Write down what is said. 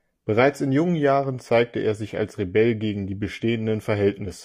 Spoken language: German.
Bereits in jungen Jahren zeigte er sich als Rebell gegen die bestehenden Verhältnisse.